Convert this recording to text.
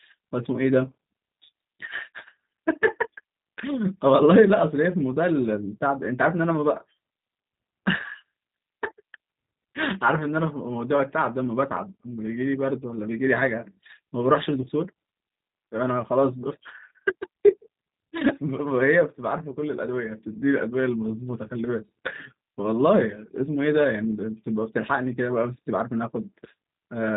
فاسمه ايه ده؟ والله لا اصل هي في موضوع ال- التعب انت عارف ان انا ما بق... عارف ان انا في موضوع التعب ده ما بتعب لما بيجي لي برد ولا بيجي لي حاجه ما بروحش للدكتور ده انا خلاص ب... هي بتبقى عارفه كل الادويه بتدي الادويه المظبوطه خلي بالك والله اسمه ايه ده يعني ده بتبقى بتلحقني كده بقى بس بتبقى عارفه إن اخد